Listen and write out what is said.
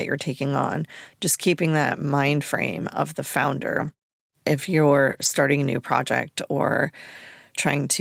you're taking on, just keeping that mind frame of the founder. If you're starting a new project or trying